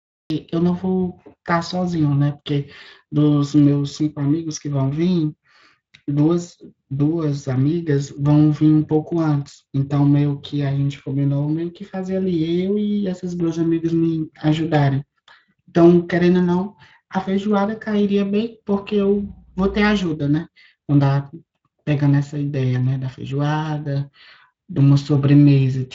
que eu não vou estar sozinho, né? Porque dos meus cinco amigos que vão vir, duas, duas amigas vão vir um pouco antes. Então, meio que a gente combinou, meio que fazer ali eu e essas duas amigas me ajudarem. Então, querendo ou não, a feijoada cairia bem porque eu vou ter ajuda, né? Então dá pegando essa ideia, né, da feijoada, de uma sobremesa,